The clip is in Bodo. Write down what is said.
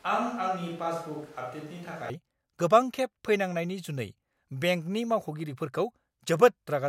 आं आंनि पासबुक आपडेटनि थाखाय गोबांखेब फैनांनायनि जुनै बेंकनि मावख'गिरिफोरखौ जोबोद रागा